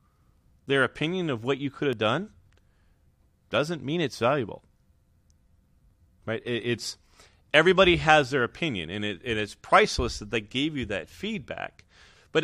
their opinion of what you could have done doesn't mean it's valuable. Right? It, it's everybody has their opinion, and, it, and it's priceless that they gave you that feedback. But